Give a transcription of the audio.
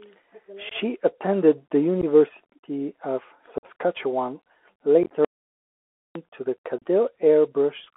She attended the University of Saskatchewan, later to the Kadel Airbrush